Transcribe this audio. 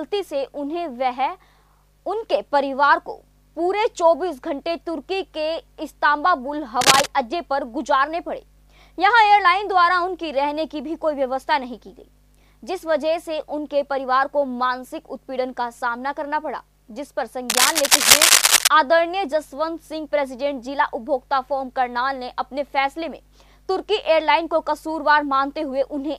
गलती से उन्हें वह उनके परिवार को पूरे 24 घंटे तुर्की के इस्तांबुल हवाई अड्डे पर गुजारने पड़े यहाँ एयरलाइन द्वारा उनकी रहने की भी कोई व्यवस्था नहीं की गई जिस वजह से उनके परिवार को मानसिक उत्पीड़न का सामना करना पड़ा जिस पर संज्ञान लेते हुए आदरणीय जसवंत सिंह प्रेसिडेंट जिला उपभोक्ता फोरम करनाल ने अपने फैसले में तुर्की एयरलाइन को कसूरवार मानते हुए उन्हें